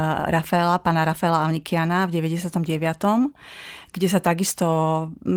Rafaela, pana Rafaela Avnikiana v 99., kde sa takisto